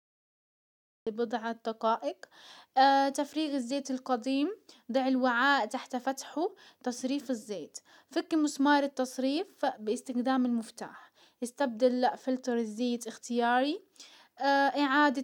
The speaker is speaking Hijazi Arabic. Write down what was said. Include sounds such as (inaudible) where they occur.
لبضعة دقائق. (hesitation) تفريغ الزيت القديم ضع الوعاء تحت فتحه تصريف الزيت، فك مسمار التصريف باستخدام المفتاح، استبدل فلتر الزيت اختياري، (hesitation) اعادة